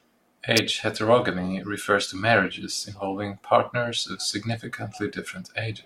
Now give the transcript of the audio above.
Age heterogamy refers to marriages involving partners of significantly different ages.